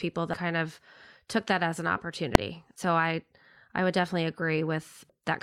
people kind of took that as an opportunity so i i would definitely agree with that